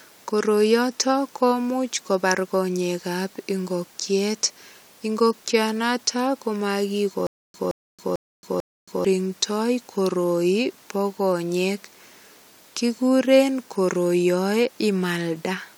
Koroiyoto komuch kopar konyekab ingokiet. Ingokianoto komagigochi girindoi koroi bo konyek. Kiguren koroiyoe imalda.